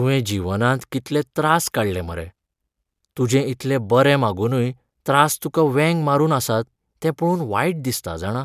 तुवें जीवनांत कितलें त्रास काडलें मरे, तुजें इतले बरें मागुनूय त्रास तुका वेंग मारून आसात ते पळोवन वायट दिसता जाणा.